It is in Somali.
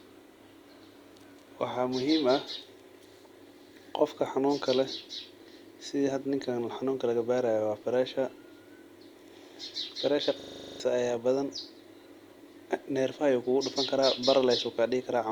Waxaa muhiim ah qofka xanuunka leh sidha hada ninkan xanuuka lagabaaraya waa pressure pressure ahaa badhan neerfaha ayuu kugudufan karaa paralize ayuu kaadigi karaa